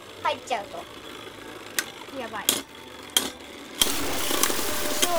入っちゃうとやばい勝